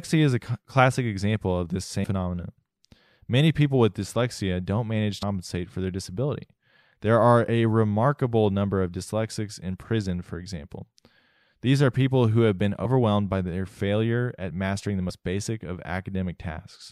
is a classic example of this same phenomenon. Many people with dyslexia don't manage compensate for their disability. There are a remarkable number of dyslexics in prison, for example. These are people who have been overwhelmed by their failure at mastering the most basic of academic tasks.